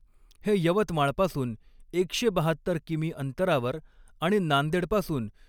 हे यवतमाळपासून एकशे बहात्तर कि.मी. अंतरावर आणि नांदेडपासून